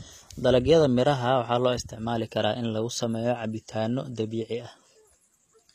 Dalagyada miraha waxaa loo isticmaali karaa in lagu sameeyo cabitaanno dabiici ah.